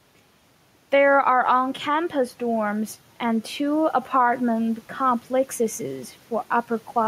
There are on campus dorms and two apartment complexes for upperclassmen.